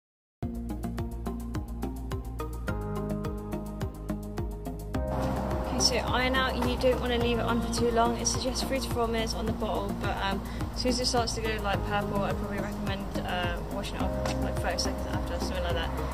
to iron out, you don't want to leave it on for too long. It suggests three to four minutes on the bottle, but um, as soon as it starts to go like purple, I'd probably recommend uh, washing it off like 30 seconds after, something like that,